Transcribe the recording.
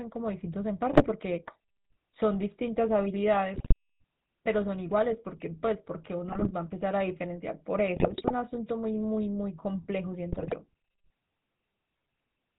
como distintos en parte porque son distintas habilidades. pero son iguales porque pues porque uno los va a empezar a diferenciar por eso. Es un asunto muy, muy, muy complejo, siento yo.